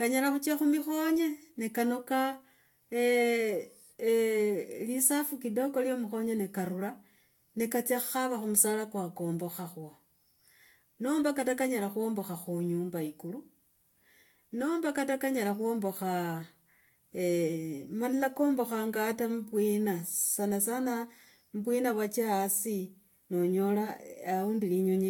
Kanyola khucha khumikhonye ne kanoka elisafu kidogo iyo mukhonye nikarula nikatsia. Khumusala ka kombokhakho. Nomba kata kanyela khuombokha khuinyumba ikulu, nomba kata kanyela khuombokha eeh, malala kombokhanga hata mu vwina sanasana muvwina vwacha hasi, nanyola haundi linyonyi